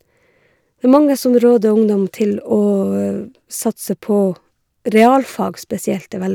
Det er mange som råder ungdom til å satse på realfag, spesielt, er